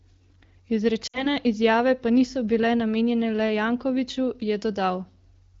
Izrečene izjave pa niso bile namenjene le Jankoviću, je dodal.